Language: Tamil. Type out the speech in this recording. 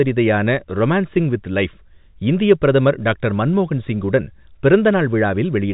சுயசரிதையான 'ரொமான்சிங் வித் லைஃப்' இந்தியப் பிரதமர் டாக்டர் மன்மோகன் சிங்குடன் பிறந்த நாள் விழாவில்